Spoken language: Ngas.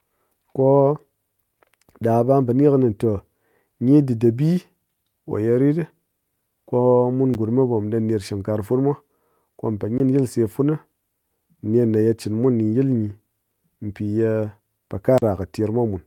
koɗa ɓe ngha po ni kɨni tɔ, gyi dide bi koye ritɗi ko-o mun gurm mwa ɓe mu ɗan ner kɨ shingkarang funu mwa ko mupo ngyin yilse fun nen ne ye chin mun ɗin yil ngyi pi ye-e po kara ki termwa mun,